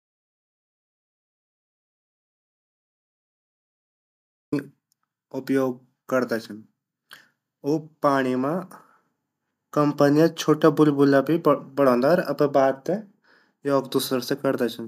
उपयोग करदा छिन उ पाणी मा कंपन या छोटा बुलबुला भी बंडोदा अर अपरी बात ते योक दूसरा से करदा छिन।